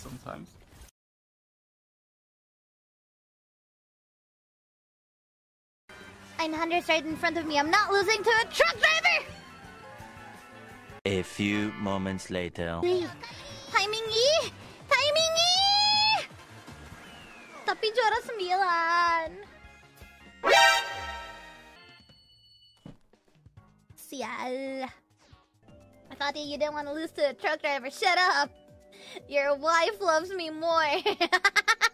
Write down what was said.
sometimes. And right in front of me. I'm not losing to a truck driver! A few moments later. Timing E! Timing E! Tapi juara sembilan. Sial. Akati, you didn't want to lose to a truck driver. Shut up! Your wife loves me more.